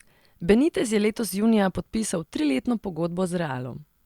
Benitez je letos junija podpisal triletno pogodbo z Realom.